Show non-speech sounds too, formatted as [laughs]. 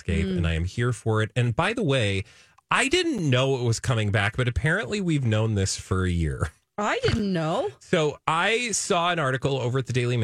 escape, mm. and I am here for it. And by the way, I didn't know it was coming back, but apparently we've known this for a year. I didn't know. [laughs] So I saw an article over at the Daily